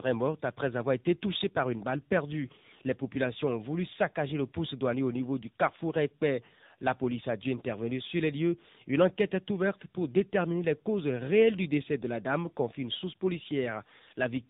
morte après avoir été touchée par une balle perdue. Les populations ont voulu saccager le pouce douanier au niveau du carrefour Ekpé. La police a dû intervenir sur les lieux. Une enquête est ouverte pour déterminer les causes réelles du décès de la dame, confie une source policière. La